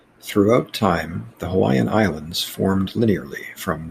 Throughout time, the Hawaiian Islands formed linearly from